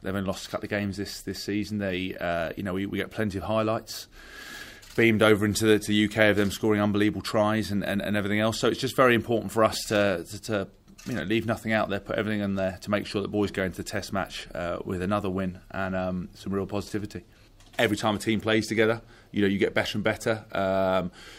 they've only lost a couple of games this this season. They, uh, you know, we, we get plenty of highlights beamed over into the, the, UK of them scoring unbelievable tries and, and, and everything else. So it's just very important for us to, to, to you know, leave nothing out there, put everything in there to make sure that boys go into the test match uh, with another win and um, some real positivity every time a team plays together, you know, you get better and better. Um,